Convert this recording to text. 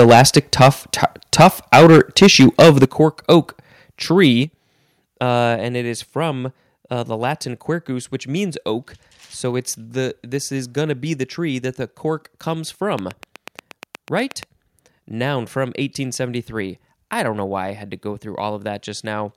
elastic, tough, t- tough outer tissue of the cork oak tree, uh, and it is from uh, the Latin quercus, which means oak. So it's the this is gonna be the tree that the cork comes from, right? Noun from 1873. I don't know why I had to go through all of that just now.